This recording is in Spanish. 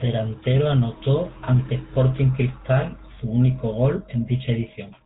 delantero anotó ante Sporting Cristal su único gol en dicha edición.